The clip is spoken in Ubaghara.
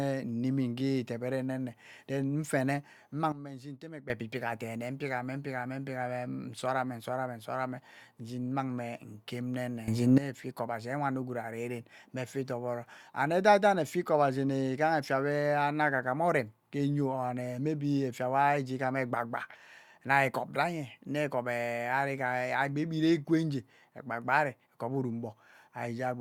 nnimi gie debere mmene then mfene mmang me nshim ne megha ebibigha gba dene nbiegha me ubiegha me ubiegha me ee nsorome nsorome usorome nshin mmang me ken mang nshim neyen efia ikobashi nwe anogwuk arearen mme efia idoboro and edaidan efia ikobashi nnee gagha efia ikobashi inigha efia we ano ghama ghama orem ge nyho and or may be efia we ari gham egba gba dai egop dai nye, ne egop beee ari ee iribe egbe ebe aribee ebe ereeghe ikwee ngee ekpa kpa avi egop urum mgbog